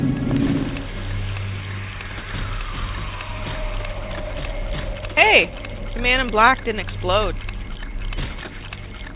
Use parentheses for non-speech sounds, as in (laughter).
Hey! The man in black didn't explode. (laughs)